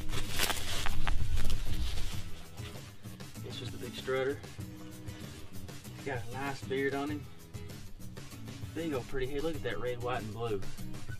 This is the big strutter. He's got a nice beard on him. Big old pretty head. Look at that red, white, and blue.